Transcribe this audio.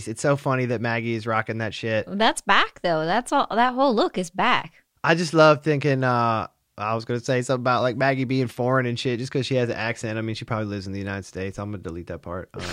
It's so funny that Maggie is rocking that shit. That's back though. That's all. That whole look is back. I just love thinking. Uh, I was gonna say something about like Maggie being foreign and shit, just because she has an accent. I mean, she probably lives in the United States. I'm gonna delete that part. Um,